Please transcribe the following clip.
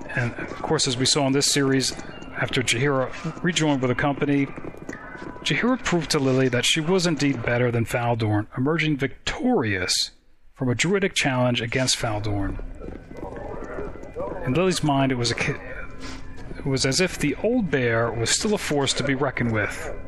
And of course, as we saw in this series, after Jaheira rejoined with the company, Jaheira proved to Lilly that she was indeed better than Faldorn, emerging victorious from a druidic challenge against Faldorn. In Lilly's mind, it was a it was as if the old bear was still a force to be reckoned with.